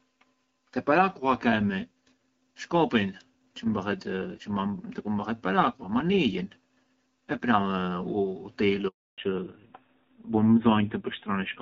Te parakulla kemi: shkopin çë mbahet- çë mban- te ku mbahet parakulla, manijën pranë u tilu çë bun mbzonjë sa të pështronesh ka